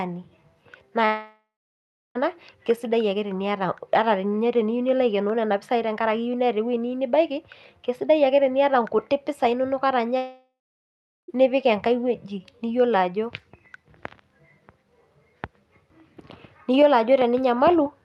naa iltung'anak kesidai ake teniyata ata enye teniyiu nilo aikenoo nena pisai tenkaraki iyieu neeta ewueji niyieu nibaiki kesidai ake teniata inkutik pisai inonok ata ninye nipik enkae wueji niyiolo ajo niyiolo ajo teninyamalu